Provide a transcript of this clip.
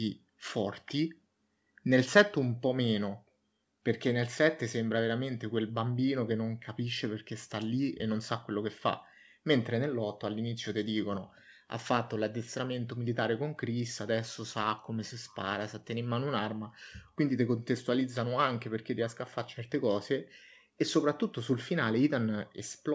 forti nel 7 un po' meno, perché nel 7 sembra veramente quel bambino che non capisce perché sta lì e non sa quello che fa, mentre nell'8 all'inizio ti dicono ha fatto l'addestramento militare con Chris, adesso sa come si spara, sa tenere in mano un'arma, quindi ti contestualizzano anche perché riesca a fare certe cose e soprattutto sul finale Ethan esplode